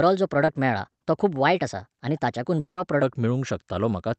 जो प्रॉडक्ट मेळ्ळा, तो खूब वायट आसा आनी ताच्याकून प्रॉडक्ट मेळूंक शकतालो म्हाका